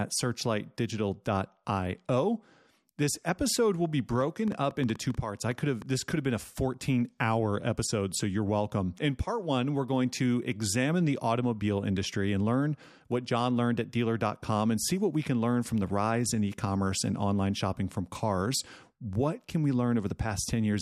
searchlightdigital.io. This episode will be broken up into two parts. I could have this could have been a 14-hour episode, so you're welcome. In part 1, we're going to examine the automobile industry and learn what John learned at dealer.com and see what we can learn from the rise in e-commerce and online shopping from cars what can we learn over the past 10 years